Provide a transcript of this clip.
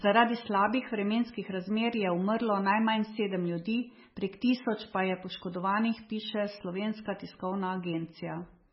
Zaradi slabih vremenskih razmer je umrlo najmanj sedem ljudi, prek tisoč pa je poškodovanih, piše Slovenska tiskovna agencija.